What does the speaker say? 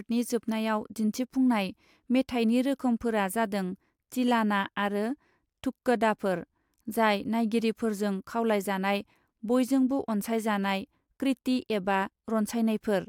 जोबनायाव दिन्थिफुंनाय मेथायनि रोखोमफोरा जादों तिलाना आरो ठुक्कडाफोर, जाय नायगिरिफोरजों खावलायजानाय बयजोंबो अनसायजानाय कृति एबा रनसायनायफोर।